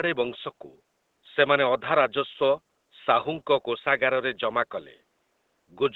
ବଂଶକୁ, ସେମାନେ ଅଧା ରାଜସ୍ୱ ଶାହୁଙ୍କ କୋଷାଗାରରେ ଜମା କଲେ,